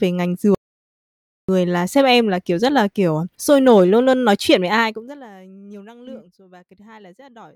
về ngành dược người là sếp em là kiểu rất là kiểu sôi nổi luôn luôn nói chuyện với ai cũng rất là nhiều năng ừ. lượng rồi và cái thứ hai là rất là giỏi